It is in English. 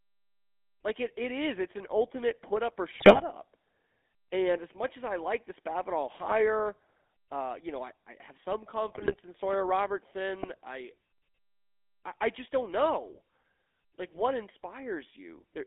Like it, it is. It's an ultimate put up or shut up. And as much as I like this Spavital hire, uh, you know, I, I have some confidence in Sawyer Robertson. I, I, just don't know. Like what inspires you?